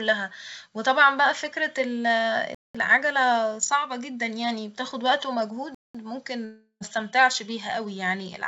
كلها ، وطبعا بقى فكرة ال- العجلة صعبة جدا يعني بتاخد وقت ومجهود ممكن مستمتعش بيها أوي يعني،